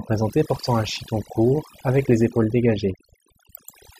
représentées portant un chiton court avec les épaules dégagées.